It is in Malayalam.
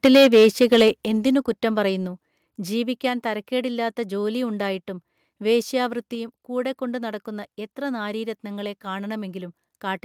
നാട്ടിലെ വേശ്യകളെ എന്തിനു കുറ്റം പറയുന്നു ജീവിക്കാൻ തരക്കേടില്ലാത്ത ജോലി ഉണ്ടായിട്ടും വേശ്യാവൃത്തിയും കൂടെകൊണ്ട് നടക്കുന്ന എത്ര നാരീരത്നങ്ങളെ കാണണമെങ്കിലും